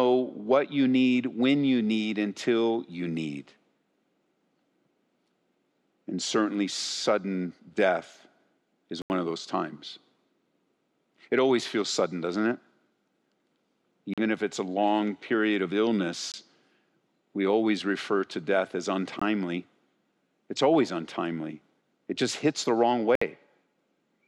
what you need, when you need, until you need. And certainly, sudden death is one of those times. It always feels sudden, doesn't it? Even if it's a long period of illness, we always refer to death as untimely. It's always untimely. It just hits the wrong way.